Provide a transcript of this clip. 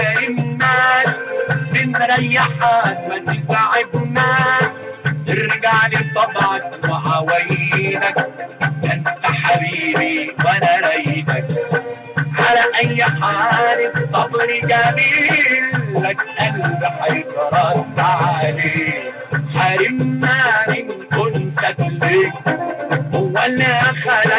تحرمناش نريحك ما تتعبناش ارجع لطبعك وعواينك انت حبيبي وانا ريتك على اي حال الصبر جميل لك قلب هيترد عليه حرمنا من كنت ليك انا خلق